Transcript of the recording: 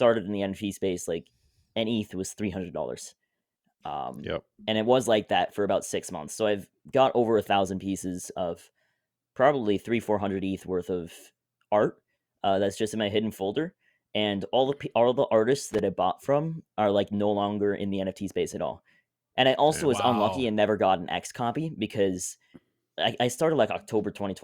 started in the NFT space, like an ETH was three hundred dollars. Um, yep. And it was like that for about six months. So I've got over a thousand pieces of probably three, four hundred ETH worth of art. Uh, that's just in my hidden folder, and all the all the artists that I bought from are like no longer in the NFT space at all. And I also wow. was unlucky and never got an XCOPY because I, I started like October 2020,